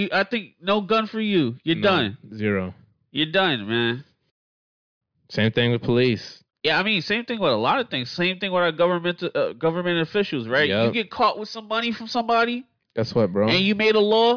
I think no gun for you. You're no, done. Zero. You're done, man. Same thing with police. Yeah, I mean, same thing with a lot of things. Same thing with our government uh, government officials, right? Yep. You get caught with some money from somebody, Guess what, bro? and you made a law.